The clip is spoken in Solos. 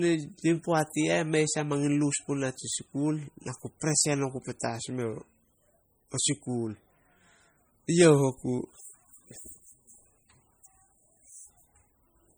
ni tin poat i eh, mei sai mangin lus puna tsi sikul. Na ku presen oku petas meo sikul. Youh oku.